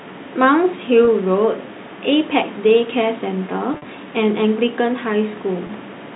Monk's Hill Road Apex Day Care Centre and Anglican High School